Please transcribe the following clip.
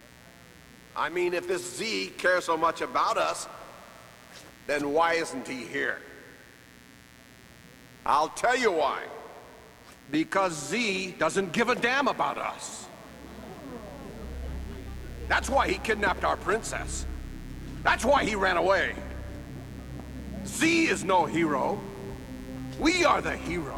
I mean, if this Z cares so much about us, then why isn't he here? I'll tell you why. Because Z doesn't give a damn about us. That's why he kidnapped our princess. That's why he ran away. Z is no hero. We are the